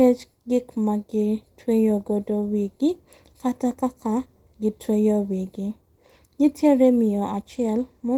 gik magi tweyo godo wigi. Kata kaka gitweyo wigi. Nitiere miyo moro achiel